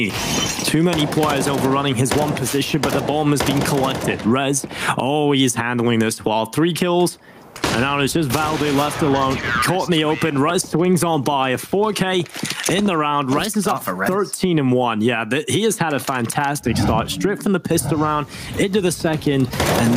Too many players overrunning his one position, but the bomb has been collected. Rez, oh, he's handling this well. Three kills, and now it's just Valde left alone. Caught in the open. Rez swings on by a 4K in the round. Rez is up 13 and 1. Yeah, he has had a fantastic start. Straight from the pistol round into the second. And